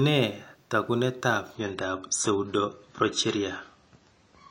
Nee taakunetaab myondap Pseudoprogeria?